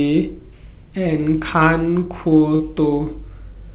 and Kan Kwok Toh